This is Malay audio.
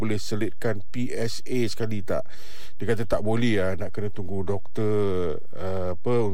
boleh selitkan PSA sekali tak. Dia kata tak boleh ah nak kena tunggu doktor uh, apa